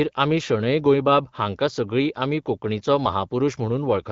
आमी शणै गोंयबाब हांका सगळी आमी कोंकणीचो महापुरुश म्हणून वळखतात.